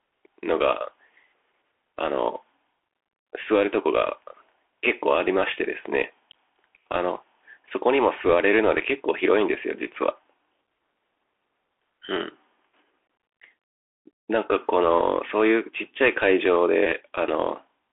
のが、あの、座るとこが結構ありましてですね、あの、そこにも座れるので結構広いんですよ、実は。うん。なんかこの、そういうちっちゃい会場で、あの、